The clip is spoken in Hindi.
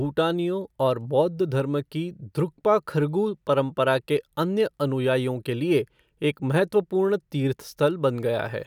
भूटानियों और बौद्ध धर्म की द्रुक्पा खरगू परंपरा के अन्य अनुयायियों के लिए एक महत्वपूर्ण तीर्थस्थल बन गया है।